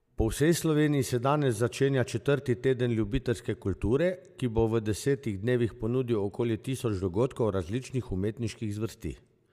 Po vsej Sloveniji se danes začenja četrti Teden ljubiteljske kulture, ki bo v desetih dnevih ponudil okoli tisoč dogodkov različnih umetniških zvrsti.